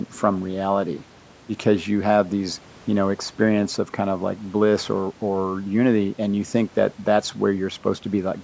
from reality because you have these, you know, experience of kind of like bliss or or unity and you think that that's where you're supposed to be like